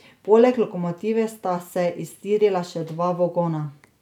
Poleg lokomotive sta se iztirila še dva vagona.